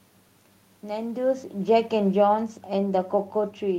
Nandos Jack and Jones and The Cocoa Trees